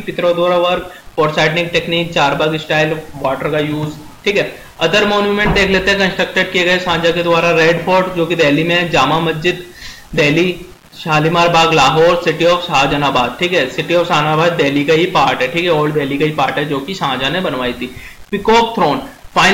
पित्रोदोरा work foreshortening technique चार बाग style water का use ठीक है अदर मोन्यूमेंट देख लेते हैं कंस्ट्रक्टेड किए गए सांझा के द्वारा रेड फोर्ट जो कि दिल्ली में है जामा मस्जिद दिल्ली शालीमार बाग लाहौर सिटी ऑफ शाहजहाबाद ठीक है सिटी ऑफ शाहजहाबाद दिल्ली का ही पार्ट है ठीक है ओल्ड दिल्ली का ही पार्ट है जो कि शाहजहां ने बनवाई थी पिकॉक थ्रोन